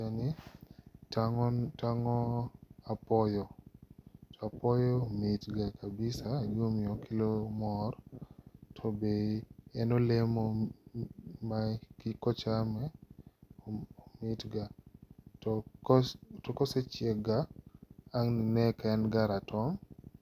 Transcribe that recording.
pichani tang'o tang'o apoyo, to apoyo mitga kabisa egima omiyo okelo mor. To be en olemo makochame tomitga to kosechiek ga wang ine ka en ga ratong.